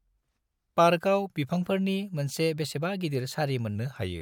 पार्काव बिफांफोरनि मोनसे बेसेबा गिदिर सारि मोननो हायो।